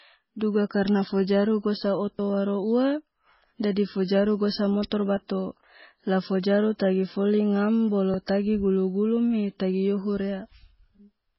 duga karna fajaru gosa oto waro ua dadi fajaru gosa motor bato, la fajaru tagi foli ngam bolo tagi gulu-gulu me tagi yohu rea.